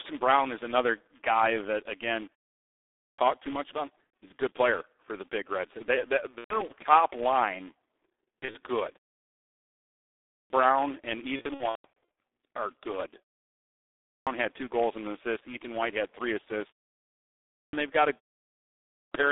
Brown is another guy that, again, talk too much about. He's a good player for the Big Reds. They, they, their top line is good. Brown, and Ethan White are good. Brown had two goals and an assist. Ethan White had three assists. they've got a, pairing